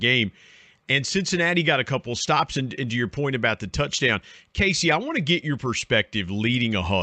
game. And Cincinnati got a couple stops. And, and to your point about the touchdown, Casey, I want to get your perspective leading a huddle